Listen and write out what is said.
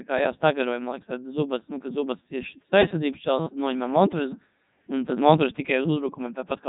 tā kā jāstagaroja, man liekas, ar zubats. Nu, ka zubats tieši tas aizsardzības čels, tad noņemam Montreza. Un tad Montres tikai uz uzbrukumiem, tāpat kā